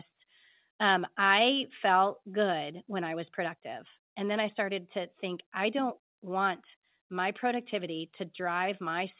um, I felt good when I was productive. And then I started to think, I don't want my productivity to drive my